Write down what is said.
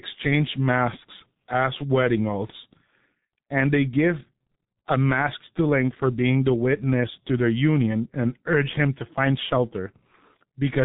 exchange masks as wedding oaths, and they give a mask to Link for being the witness to their union and urge him to find shelter because